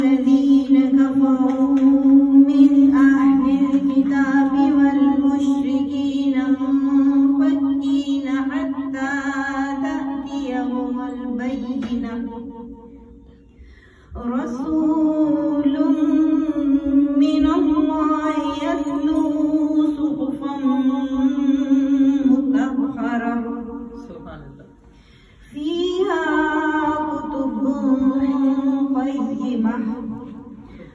الذين كفروا من أهل بينهم رسول من الله يتلو صحفا مطهرة فيها كتب قيمة